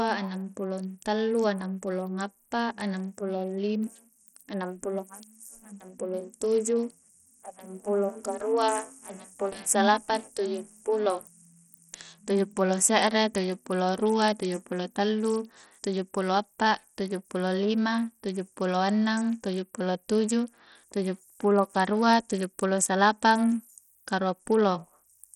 annang pulo tallu, annang pulo appa annang pulo lima annang pulo annang annang pulo tuju annang pulo karua annang pulo salapang tujung pulo, tujung pulo se're tujung pulo rua tujung pulo tallu tujung pulo appa tujung pulo lima tujung pulo annang tujung pulo tuju, tujung pulo karua, tujung pulo salapang karuang pulo